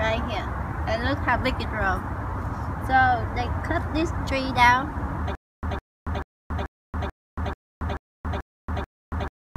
right here, and look how big it grew. So they cut this tree down. I uh,